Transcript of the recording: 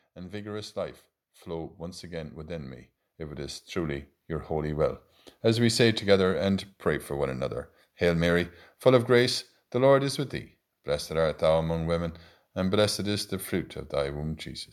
and vigorous life flow once again within me, if it is truly your holy will. As we say together and pray for one another. Hail Mary, full of grace, the Lord is with thee. Blessed art thou among women, and blessed is the fruit of thy womb, Jesus.